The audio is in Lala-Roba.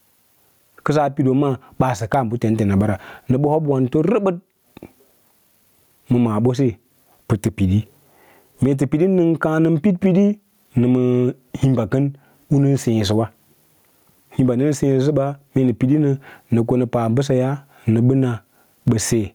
kəsaa pidwa maa baa səkaa bə tentena ɓara nə bə hob wanto rəbəd ma maaɓose pətə pidi, mee tə pidinə nən kaã nən pid piɗi nə ma himba kən u nən sěěsəwa, himba nən seẽsə səba nə ko nə pa mbəseyaa nə ɓə na bə se